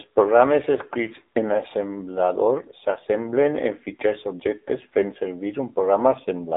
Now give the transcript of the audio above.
programes escrits en assemblador s'assemblen en fitxers objectes fent servir un programa assemblador.